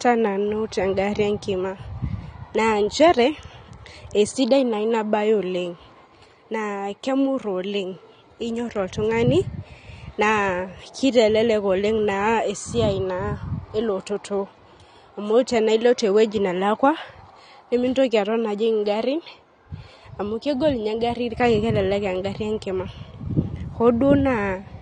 nanu tengari enkima na nchere esidai inabae oleng na inyor oltungani amu kitelek oleng esiai na elototo amu tanaailoiti ewoi nalakwa nimintoki ajing ngarin amu kegol engari kelek engari enkima hoo duo naa